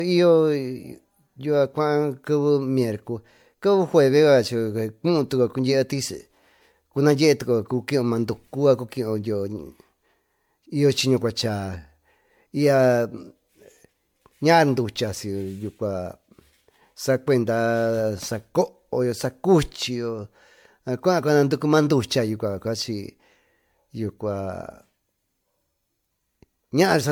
jueve cuutu cuyo cundye eyo cukiyo maaducku y yo chiño cuachaa y ya naary uenasiyo sacuenda sacooyo sacuchiyo cuayo cuna ducuyo ma ducha yucua cuachi yucua naary